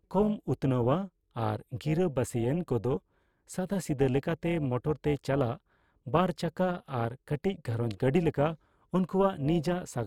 ᱠᱚᱢ ᱩᱛᱱᱟᱹᱣᱟ, ᱟᱨ ᱜᱤᱨᱟᱹᱵᱟᱹᱥᱤᱭᱟᱱ ᱠᱚᱫᱚ ᱥᱟᱫᱟᱥᱤᱫᱟᱹ ᱞᱮᱠᱟᱛᱮ ᱢᱚᱴᱚᱨ ᱛᱮ ᱪᱟᱞᱟᱜ ᱵᱟᱨᱼᱪᱟᱠᱟ ᱟᱨ ᱠᱟᱹᱴᱤᱡ ᱜᱷᱟᱨᱚᱸᱡᱽ ᱜᱟᱹᱰᱤ ᱞᱮᱠᱟ ᱩᱱᱠᱩᱣᱟᱜ ᱱᱤᱡᱟᱜ